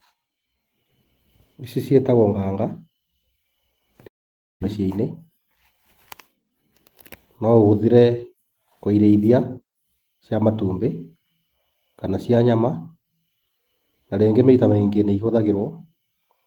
Ici ciĩtagwo nganga. mĩciĩ-inĩ. No ũhũthĩre kũirĩithia cia matumbĩ, kana cia nyama. Na rĩngĩ maita maingĩ nĩ ihũthagĩrwo